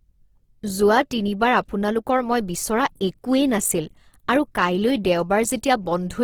যোৱা তিনিবাৰ আপোনালোকৰ মই বিচৰা একোৱেই নাছিল আৰু কাইলৈ দেওবাৰ যেতিয়া বন্ধই